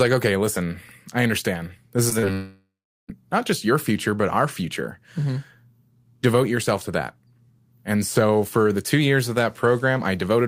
like, "Okay, listen, I understand. This is an not just your future, but our future. Mm-hmm. Devote yourself to that." And so for the two years of that program, I devoted